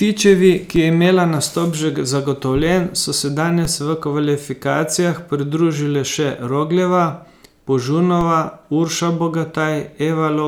Vtičevi, ki je imela nastop že zagotovljen, so se danes v kvalifikacijah pridružile še Rogljeva, Požunova, Urša Bogataj, Eva